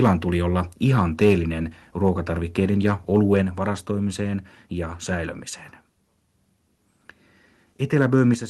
tuli olla ihan teellinen ruokatarvikkeiden ja oluen varastoimiseen ja säilömiseen. Etelä-Böömissä